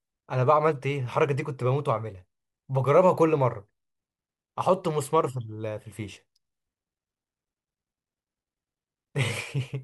انا بقى عملت ايه الحركه دي كنت بموت واعملها بجربها كل مره احط مسمار في ال- في الفيشه